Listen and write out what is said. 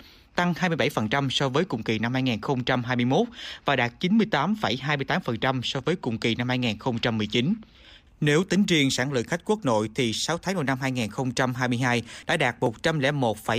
tăng 27% so với cùng kỳ năm 2021 và đạt 98,28% so với cùng kỳ năm 2019. Nếu tính riêng sản lượng khách quốc nội thì 6 tháng đầu năm 2022 đã đạt 101,38%